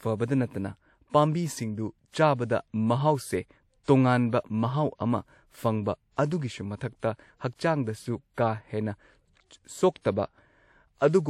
ꯐꯕꯗ ꯅꯠꯇꯅ ꯄꯥꯝꯕꯤꯁꯤꯡꯗꯨ ꯆꯥꯕꯗ ꯃꯍꯥꯎꯁꯦ ꯇꯣꯉꯥꯟꯕ ꯃꯍꯥꯎ ꯑꯃ ꯐꯪꯕ ꯑꯗꯨꯒꯤꯁꯨ ꯃꯊꯛꯇ ꯍꯛꯆꯥꯡꯗꯁꯨ ꯀꯥ ꯍꯦꯟꯅ ꯁꯣꯛꯇꯕ